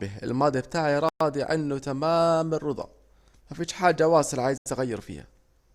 الماضي بتاعي راضي عنه تماام الرضا، مفيش حاجة عايز اغيرها